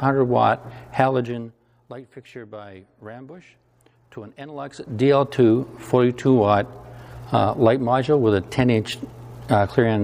watt halogen light fixture by Rambush to an enLux DL2 42 watt uh, light module with a 10 inch uh, clear